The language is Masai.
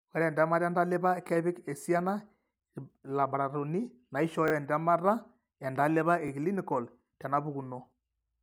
Ore entemata entalipa kepik esiana ilabaratorini naishooyo entemata entalipa eclinical tenapukuno.